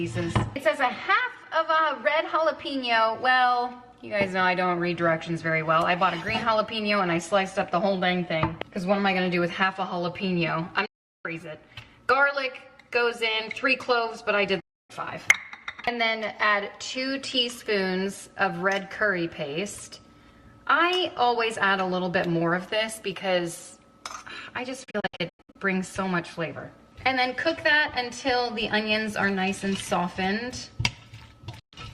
pieces. It says a half of a red jalapeno. Well, you guys know I don't read directions very well. I bought a green jalapeno and I sliced up the whole dang thing. Because what am I gonna do with half a jalapeno? I'm freeze it. Garlic goes in, three cloves, but I did five. And then add two teaspoons of red curry paste. I always add a little bit more of this because I just feel like it brings so much flavor. And then cook that until the onions are nice and softened.